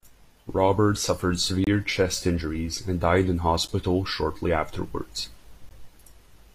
Robert suffered severe chest injuries and died in hospital shortly afterwards.